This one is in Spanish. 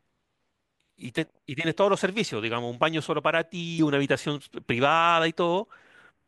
Y tienes, y tienes todos los servicios, digamos, un baño solo para ti, una habitación privada y todo,